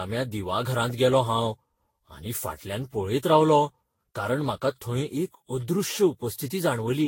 दिवाघरांत गेलों हांव, आनी फाटल्यान पळयत रावलो कारण म्हाका थंय एक अदृश्य उपस्थिती जाणवली.